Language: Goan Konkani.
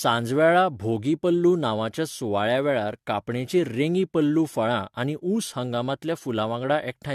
सांजवेळा भोगी पल्लू नांवाच्या सुवाळ्या वेळार कापणेचीं रेगी पल्लू फळां आनी ऊंस हंगामांतल्या फुलां वांगडा एकठांय